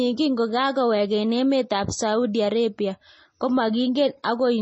kinkokakoweek en emeetab Saudi Arabia komakingen agoi